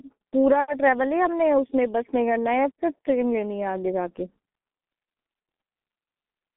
पूरा ट्रेवल ही हमने उसमें बस में करना है या फिर ट्रेन लेनी है आगे जाके